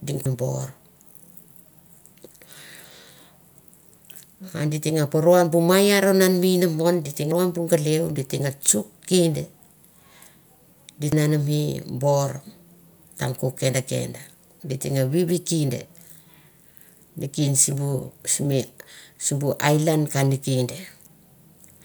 ginang mi bor, a di te nga poro an bu mai i aron mi inamon di te bu galeu di te nga tsuk kenda ana mi bor, tang ko kenda kenda di te nga vivi kinda, nikin sim bu sim mi sim bu ailan ka nikin